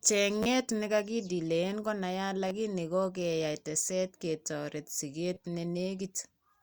Cheng'eet nekakidelayen konaiyat lakini kokeyai teset ketoret sikeet nenekit